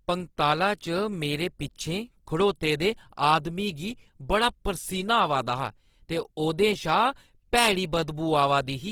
पंगताला च मेरे पिच्छें खड़ोते दे आदमी गी बड़ा परसीनी आवा दा हा ते ओह्दे शा भैड़ी बदबू आवा दी ही।